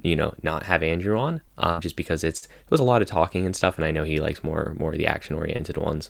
you know not have Andrew on, um, just because it's it was a lot of talking and stuff, and I know he likes more more of the action oriented ones.